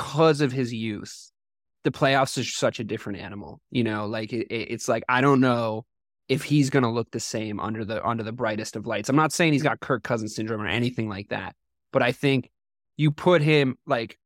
because of his youth, the playoffs is such a different animal. You know, like it, it's like I don't know if he's going to look the same under the under the brightest of lights. I'm not saying he's got Kirk Cousins syndrome or anything like that, but I think you put him like